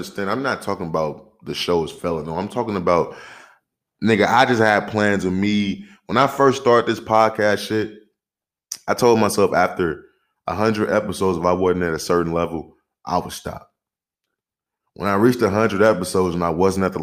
understand, I'm not talking about the show is failing. No, I'm talking about, nigga, I just had plans of me. When I first started this podcast shit, I told myself after 100 episodes, if I wasn't at a certain level, I would stop. When I reached 100 episodes and I wasn't at the